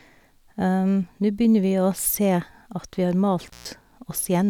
Nu begynner vi å se at vi har malt oss gjennom